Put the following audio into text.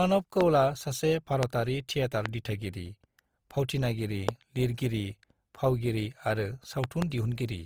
मानव कौलआ सासे भारतारि थिएटार दिथागिरि, भावथिनागिरि, लिरगिरि, फावगिरि आरो सावथुन दिहुनगिरि।